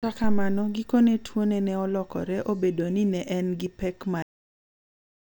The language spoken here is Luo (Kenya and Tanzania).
kata kamano gikone tuone ne olokore obedo ni ne en gi pek mar